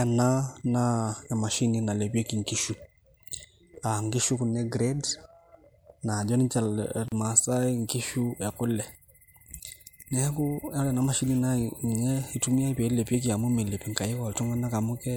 ena naa emashini nalepieki inkishu. Aa nkishu Kuna e grade najo ninche irmaasae inkishu ekule . Niaku ore ena mashini na etumiay pee elepieki amu melep inkaik oltungani amu